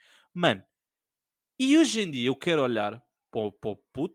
Mano, e hoje em dia eu quero olhar para o, para o puto,